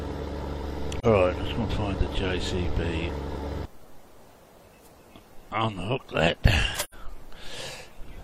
Unhook that.